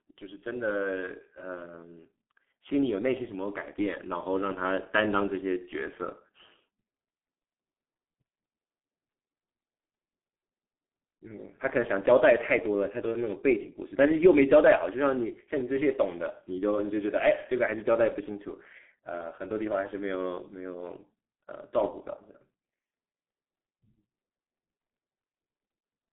就是真的，嗯、心里有内心什么改变，然后让他担当这些角色，嗯，他可能想交代太多了，太多的那种背景故事，但是又没交代好，就像你像你这些懂的，你就你就觉得，哎，这个还是交代不清楚，呃，很多地方还是没有没有呃照顾到，这样。